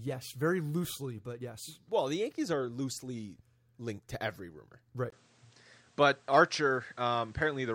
Yes, very loosely, but yes. Well, the Yankees are loosely linked to every rumor, right? But Archer, um, apparently, the